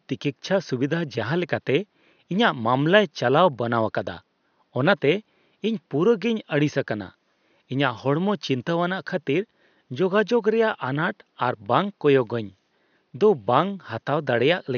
ᱴᱤᱠᱤᱪᱪᱷᱟ ᱥᱩᱵᱤᱫᱷᱟ ᱡᱟᱦᱟ ᱞᱮᱠᱟᱛᱮ ᱤᱧᱟᱜ ᱢᱟᱢᱞᱟᱭ ᱪᱟᱞᱟᱣ ᱵᱟᱱᱟᱣ ᱟᱠᱟᱫᱟ ᱚᱱᱟᱛᱮ ᱤᱧ ᱯᱩᱨᱟᱹ ᱜᱮᱧ ᱟᱹᱲᱤᱥ ᱟᱠᱟᱱᱟ ᱾ ᱤᱧᱟᱜ ᱦᱚᱲᱢᱚ ᱪᱤᱱᱛᱟᱹᱣᱟᱱᱟᱜ ᱠᱷᱟᱹᱛᱤᱨ ᱡᱳᱜᱟᱡᱳᱜ ᱨᱮᱭᱟᱜ ᱟᱱᱟᱴ ᱟᱨ ᱵᱟᱝ ᱠᱚᱭᱚᱜᱟᱹᱧ ᱫᱚ ᱵᱟᱝ ᱦᱟᱛᱟᱣ ᱫᱟᱲᱮᱭᱟᱜ